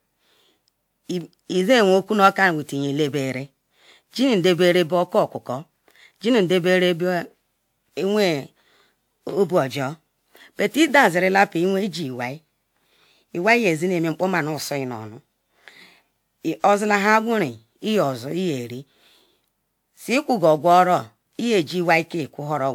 iwai izo wen okunuka nu badun chi nu nde berala bokoko jiru ndebera be wen oval ojul bet idazirila be l lji lwao lwai ye mey ovol nu sonu onu ozi han guren iyozol oboru pal i quargal okworo iye jiiwan ke quar